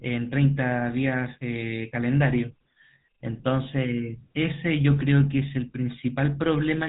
en 30 días eh, calendario. Entonces, ese yo creo que es el principal problema